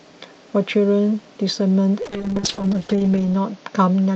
for children discernment and responsibility may not come